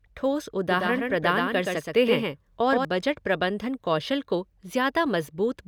ठोस उदाहरण प्रदान कर सकते हैं और बजट प्रबंधन कौशल को ज़्यादा मज़बूत